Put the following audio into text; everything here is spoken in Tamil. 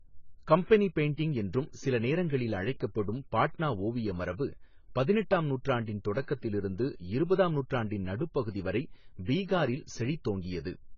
கம்பெனி பெயிண்டிங்' என்றும் சில நேரங்களில் அழைக்கப்படும் பாட்னா ஓவிய மரபு பதினெட்டாம் நூற்றாண்டின் தொடக்கத்திலிருந்து இருபதாம் நூற்றாண்டின் நடுப்பகுதி வரை பீகாரில் செழித்தோங்கியது.